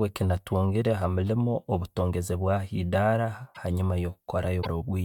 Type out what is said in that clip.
kyenatungire ha'muliiimu obutayongezebwaho eidaara hanjuma yo'kukorayo obwiire.